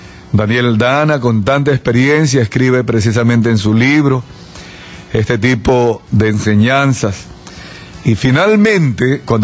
Daniel Dana, con tanta experiencia, escribe precisamente en su libro este tipo de enseñanzas. Y finalmente, cuando